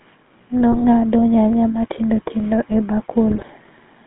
Nong'ado nyanya matindo tindo e bakul